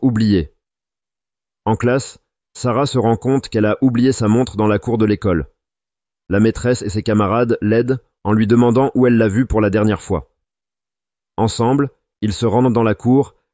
oubliée. En classe, Sarah se rend compte qu'elle a oublié sa montre dans la cour de l'école. La maîtresse et ses camarades l'aident en lui demandant où elle l'a vu pour la dernière fois. Ensemble, ils se rendent dans la cour